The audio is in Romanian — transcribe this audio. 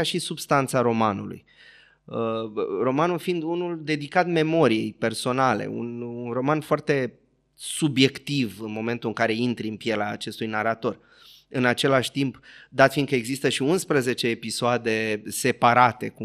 și substanța romanului. Uh, romanul fiind unul dedicat memoriei personale, un, un roman foarte subiectiv în momentul în care intri în pielea acestui narator în același timp, dat fiindcă există și 11 episoade separate